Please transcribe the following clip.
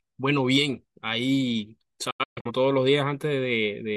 bueno, bien, ahí, sabes, como todos los días antes de, de-